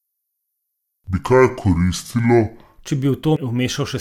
Bi kaj koristilo, če bi v to vmešal še